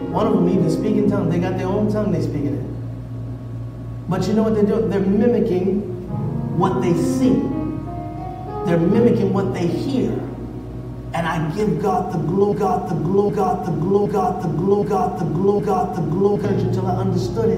one of them even speaking tongues. They got their own tongue they speaking in. But you know what they're doing? They're mimicking what they see. They're mimicking what they hear. And I give God the glory church until I understood it.